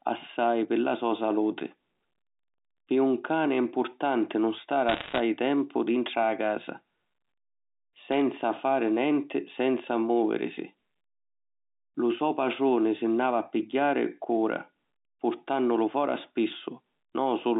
assai pi la so saluti. Pi un cani è mpurtanti nun stari assai tempu dintra â casa, senza fari nenti, senza mòvirisi. Lu so patruni si nn'havi a pigghiari cura purtànnulu fora spissu, no sulu